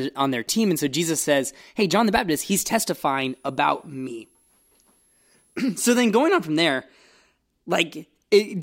on their team. And so Jesus says, "Hey, John the Baptist, he's testifying about me." so then going on from there, like it,